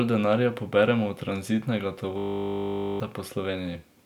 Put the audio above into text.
denarja poberemo od tranzitnega tovornega po Sloveniji?